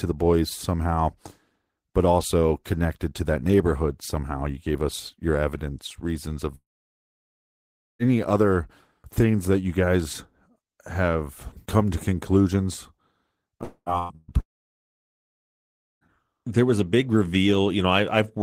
to the boys somehow, but also connected to that neighborhood somehow. You gave us your evidence, reasons of any other things that you guys have come to conclusions about the There was a big reveal. You know, I, have